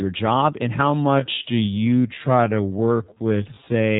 your job and how much do you try to work with say